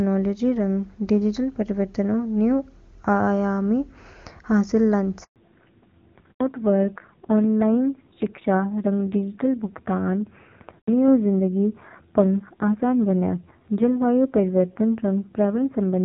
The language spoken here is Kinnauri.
टेक्नोलॉजी रंग डिजिटल परिवर्तनऊ न्यूग आयाम हासिल लान्च। रिमोट वर्क, ऑनलाइन शिक्षा रंग डिजिटल भुगतान मीऊ जिंदगीऊ पंग आसान बनयाच। जलवायु परिवर्तन रंग पर्यावरण संबंधी